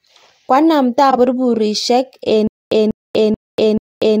koanam taburburisiek eng'